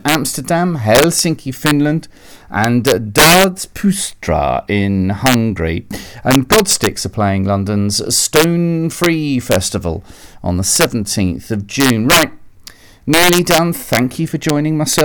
Amsterdam, Helsinki, Finland, and Dards Pustra in Hungary. And Godsticks are playing London's Stone Free Festival on the 17th of June. Right, Nearly done. Thank you for joining myself,